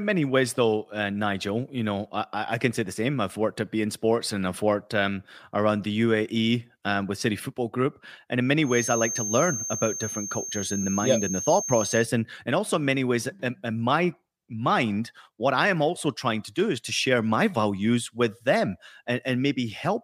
in many ways, though, uh, Nigel, you know, I, I, can say the same. I've worked at beIN Sports and I've worked um, around the UAE um, with City Football Group, and in many ways, I like to learn about different cultures and the mind yep. and the thought process, and and also in many ways, in, in my mind, what I am also trying to do is to share my values with them and, and maybe help